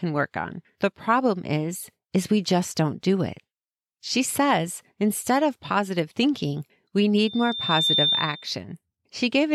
can work on. The problem is, is we just don't do it. She says instead of positive thinking, we need more positive action. She gave